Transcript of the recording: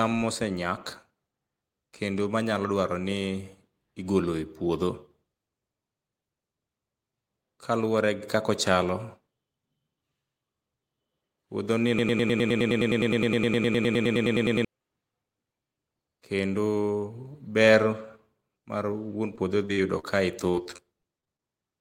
mosenyak kendo manyalo dwaro ni igolo e puodho, kaluwore gi kaka ochalo, puodhoni kendo ber ma wuon puodho dhi yudo kae thoth.